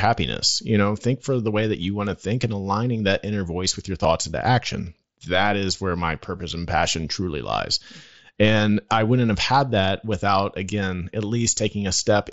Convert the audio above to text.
happiness, you know, think for the way that you want to think and aligning that inner voice with your thoughts into action. That is where my purpose and passion truly lies. And I wouldn't have had that without, again, at least taking a step